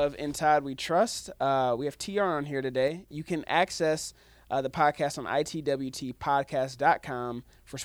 In Todd We Trust. Uh, we have TR on here today. You can access uh, the podcast on itwtpodcast.com for